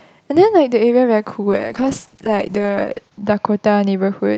and then like the area very cool leh cause like the Dakota neighbourhood